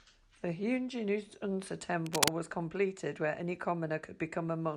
The Heungnyunsa temple was completed where any commoner could become a